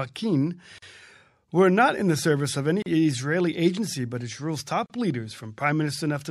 Oknin, were not in the service of any Israeli agency, but Israel's top leaders, from Prime Minister Naftali